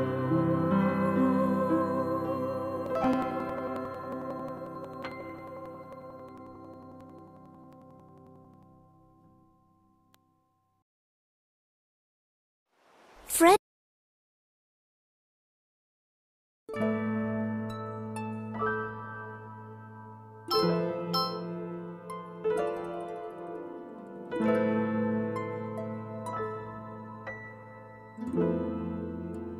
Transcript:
Fred Thank you.